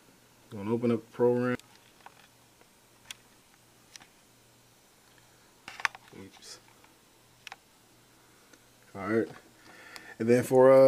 I'm going to open up the program. Oops. Alright. And then for,